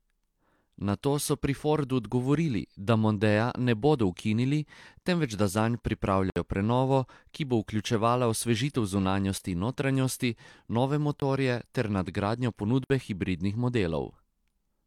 Na to so pri Fordu odgovorili, da mondea ne bodo ukinili, temveč, da zanj pripravljajo prenovo, ki bo vključevala osvežitev zunanjosti in notranjosti, nove motorje ter nadgradnjo ponudbe hibridnih modelov.